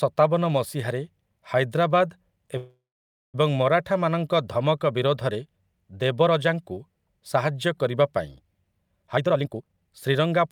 ସତାବନ ମସିହାରେ ହାଇଦ୍ରାବାଦ ଏବଂ ମରାଠାମାନଙ୍କ ଧମକ ବିରୋଧରେ ଦେବରଜାଙ୍କୁ ସାହାଯ୍ୟ କରିବା ପାଇଁ ହାଇଦର୍‌ ଅଲୀଙ୍କୁ ଶ୍ରୀରଙ୍ଗାପଟ୍ଟମ୍‌କୁ